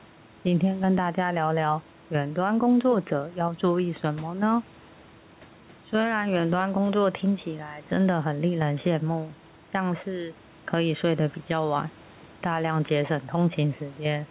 今天跟大家聊聊远端工作者要注意什么呢？虽然远端工作听起来真的很令人羡慕，像是可以睡得比较晚，大量节省通勤时间，